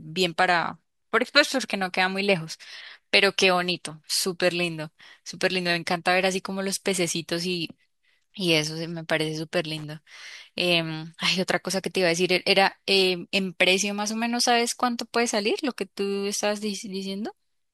bien para, por pues porque no queda muy lejos, pero qué bonito, súper lindo, súper lindo. Me encanta ver así como los pececitos y, y eso, se me parece súper lindo. Em, ay, otra cosa que te iba a decir e- era, em, en precio más o menos, ¿sabes cuánto puede salir lo que tú estabas dic- diciendo?